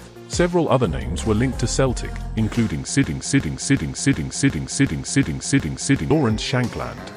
several other names were linked to Celtic, including Sydney Lawrence Shankland.